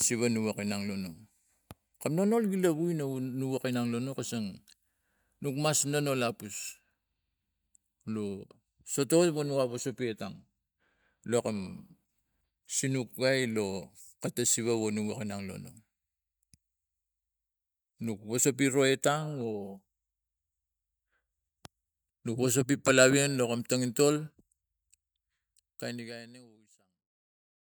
siva nuako lak inang lono kam nonol gi wok nonol kasang nuk mas nonolapus lo sotoi nuak wosopi etan lo kam sinuk ai lo kata siva wo nu wok inang lo no nuk wospoi etang o nok wosopi palawian lo kam tongintol kain igaina gi sang.